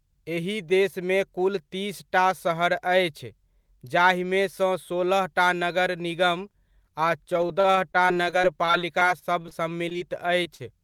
एही देशमे कुल तीसटा शहर अछि, जाहिमे सँ सोलहटा नगर निगम आ चौदहटा नगरपालिका सब सम्मिलित अछि।